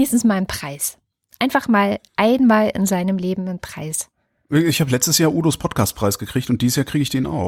wenigstens mal einen Preis. Einfach mal einmal in seinem Leben einen Preis. Ich habe letztes Jahr Udos Podcastpreis gekriegt und dieses Jahr kriege ich den auch.